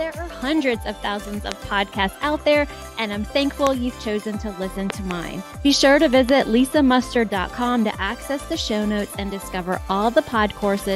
there are hundreds of thousands of podcasts out there, and I'm thankful you've chosen to listen to mine. Be sure to visit lisamustard.com to access the show notes and discover all the pod courses